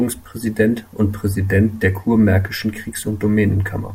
Regierungspräsident und Präsident der kurmärkischen Kriegs- und Domänenkammer.